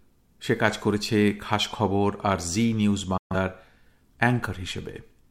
সে কাজ করেছে খাস খবর আর জি নিউজ বাংলার অ্যাঙ্কার হিসেবে